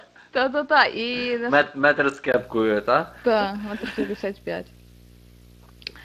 Та-та-та. і... Мет, метр з кепкою, так? Так, метр 65.